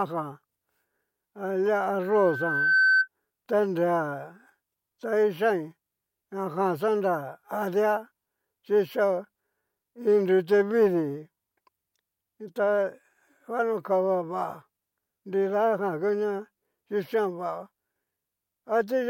vagan, alia arroz jan ta rea ta kixain, ñajan xanra adia chíxa iin nrutevidi, xanokaba va nridajan ngu ña yikan atiyá